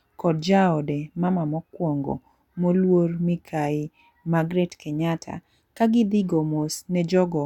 kod jaode mama mokwongo moluor mikayi magret kenyatta ka gidhi go mos ne jogo